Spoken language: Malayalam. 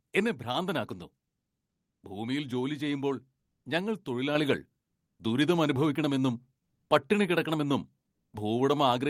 എന്നെ ഭ്രാന്തനാക്കുന്നു. ഭൂമിയിൽ ജോലി ചെയ്യുമ്പോൾ ഞങ്ങൾ തൊഴിലാളികൾ ദുരിതമനുഭവിക്കണമെന്നും പട്ടിണി കിടക്കണമെന്നും ഭൂവുടമ